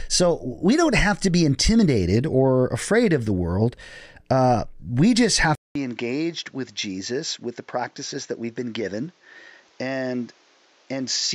So we don't have to be intimidated or afraid of the world. Uh, we just have to be engaged with Jesus, with the practices that we've been given, and and see